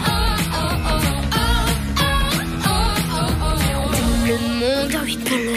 le monde, oui, peut le